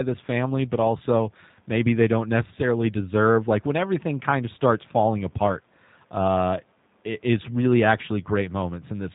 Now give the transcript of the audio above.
this family, but also maybe they don't necessarily deserve. Like when everything kind of starts falling apart, uh, is really actually great moments in this